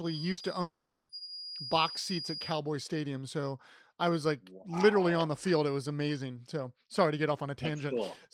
used to box seats at Cowboy Stadium, so I was like wow. literally on the field. It was amazing. So sorry to get off on a tangent. Cool.